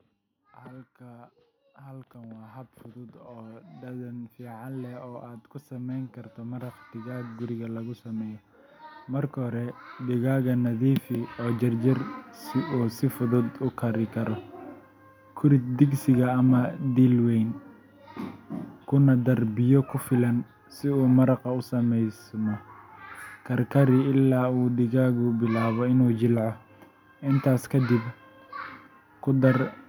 Halkan waa hab fudud oo dhadhan fiican leh oo aad ku samayn karto maraq digaag guriga lagu sameeyo:Marka hore digaagga nadiifi oo jarjar si uu si fudud u kari karo. Ku rid digsi ama dhiil weyn, kuna dar biyo ku filan si uu maraqu u sameysmo. Karkari ilaa uu digaaggu bilaabo inuu jilco. Intaas kadib, ku dar